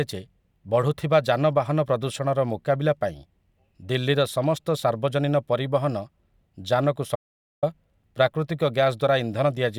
ଯେ ବଢୁଥିବା ଯାନବାହନ ପ୍ରଦୂଷଣର ମୁକାବିଲା ପାଇଁ ଦିଲ୍ଲୀର ସମସ୍ତ ସାର୍ବଜନୀନ ପରିବହନ ଯାନକୁ ପ୍ରାକୃତିକ ଗ୍ୟାସ ଦ୍ୱାରା ଇନ୍ଧନ ଦିଆଯିବା